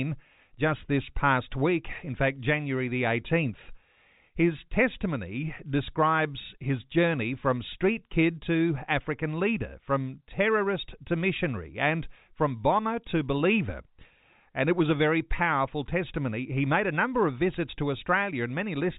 just this past week, in fact, January the 18th. His testimony describes his journey from street kid to African leader, from terrorist to missionary, and from bomber to believer. And it was a very powerful testimony. He made a number of visits to Australia, and many listeners